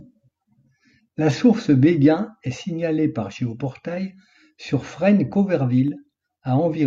La source Béghin est signalée par Géoportail sur Fresne-Cauverville à environ.